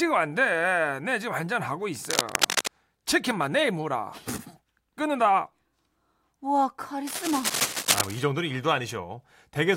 지금 안 돼. 내 지금 한잔 하고 있어. 치킨만 내일 물어. 끊는다. 와, 카리스마. 아, 뭐이 정도는 일도 아니죠